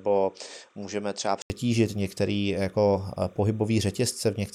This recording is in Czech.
nebo můžeme třeba přetížit některé jako eh, pohybový řetězce v